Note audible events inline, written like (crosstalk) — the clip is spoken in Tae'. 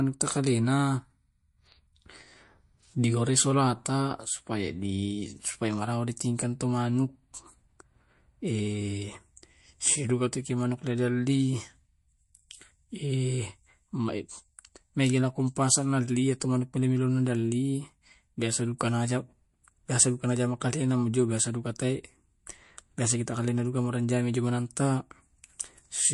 manita kadena. Diorisoloata supaya di supaya marawa ditingka to manuk (hesitation) sisidukaki tu manuk dadali. (hesitation) mae maegalakun pasan alli ya to manuk (unintelligible) dadali biasa (unintelligible) biasa nukanajab (unintelligible) biasa duka tei biasa kita kale munanranjo mi anaanta. (hesitation)